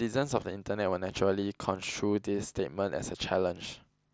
citizens of the Internet will naturally construe this statement as a challenge